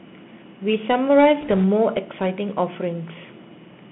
we summarise the more exciting offerings